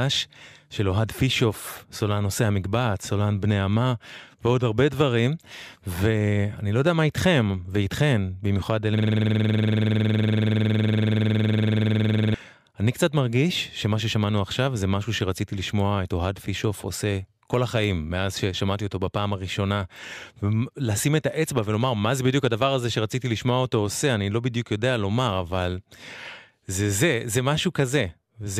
של אוהד פישוף, סולן נושא המקבץ, סולן בני אמה, ועוד הרבה דברים. ואני לא יודע מה איתכם ואיתכן, במיוחד אלה אני קצת מרגיש שמה ששמענו עכשיו זה משהו שרציתי לשמוע את אוהד פישוף עושה כל החיים, מאז ששמעתי אותו בפעם הראשונה. לשים את האצבע ולומר מה זה בדיוק הדבר הזה שרציתי לשמוע אותו עושה, אני לא בדיוק יודע לומר, אבל זה זה, זה משהו כזה. זה